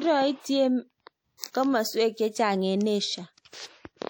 kirotchi emeswek chechang eng' Asia